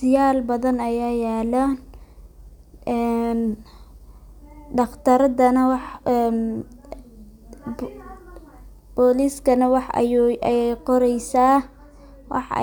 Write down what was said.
kursiyal badhan aya yaala een daqradan nex wax en booliska neh wax ayey qoreysa wax